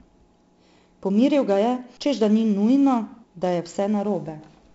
Pomiril ga je, češ da ni nujno, da je vse narobe.